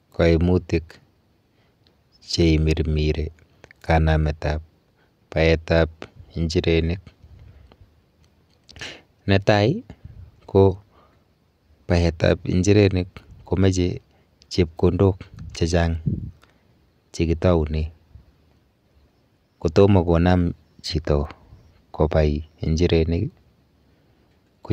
kaimutik cheimirmiri kanametap baetap injirenik. Netai ko baetap injirenik komeche chepkondok chechang' chekitoune. Kotom konam chito kobai injirenik